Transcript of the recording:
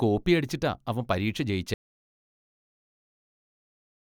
കോപ്പിയിടച്ചിട്ടാ അവൻ പരീക്ഷ ജെയിച്ചെ